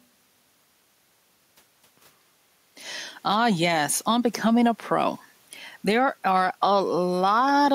Ah, yes, on becoming a pro. There are a lot